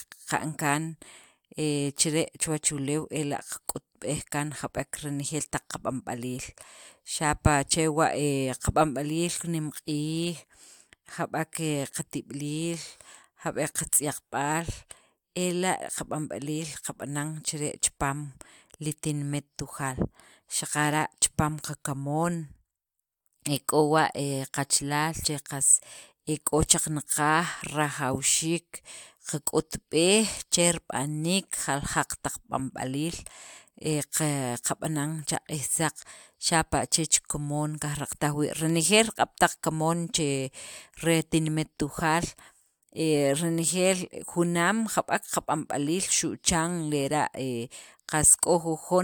qa'n kaan he chire' chuwach uleew ela' qak'utb'ej kaan jab'ek reenjeel taq qa'b'anb'aliil xapa' chewa' he qab'anb'aliil, qanemq'iij, jab'ek qe qatib'iliil, jab'ek qatz'yaqb'al ela' qab'anb'aliil qab'an chire' chipaam li tinimit tujaal, xaqara' chipaam qakamoon e k'o wa' he qachalaal qas e k'o chaqanaqaj rajawxiik qak'utb'ej che rib'aniik jaljaq taq b'anb'aliil he qab'anan cha q'iij saq xapa' chech kamoon qajraqataj wii' renejeel riq'ab' taq kamoon che re tinimet tujaal he renejeel junaam jab'eek qab'anb'aliil xu' chan lera' he qas k'o jujon